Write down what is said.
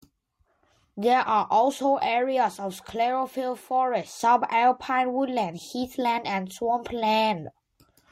There are also areas of sclerophyll forest, sub-alpine woodland, heathland and swampland.